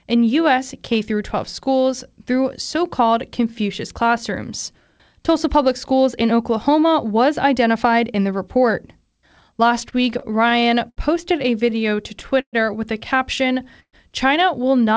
in U.S. K 12 schools through so called Confucius classrooms. Tulsa Public Schools in Oklahoma was identified in the report. Last week, Ryan posted a video to Twitter with the caption, China will not